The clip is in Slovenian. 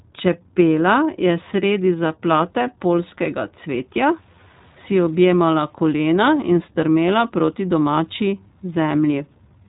Čepela je sredi zaplate poljskega cvetja, si objemala kolena in strmela proti domači zemlji.